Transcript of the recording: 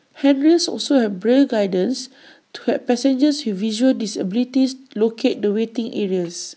handrails also have braille guidance to help passengers with visual disabilities locate the waiting areas